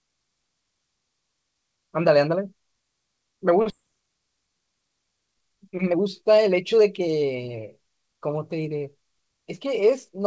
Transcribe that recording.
Ándale, ándale. Me gusta, mm, me gusta el hecho de que, ¿cómo te diré? Es que es, no